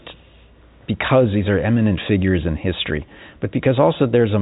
because these are eminent figures in history, but because also there's